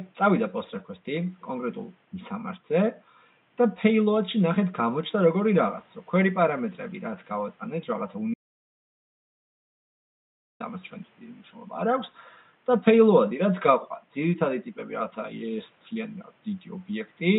წავიდა post request-ი კონკრეტულ მისამართზე. აა და payload-ში ნახეთ გამოჩნდა როგორი რაღაც, რო query პარამეტრები რაც გავატანეთ, რაღაცა ამას ჩვენ დიდი მნიშვნელობა არ აქვს და payload-ი რაც გაყვა, ძირითადი ტიპები რაღაცა ES მთლიანი დიდი ობიექტი,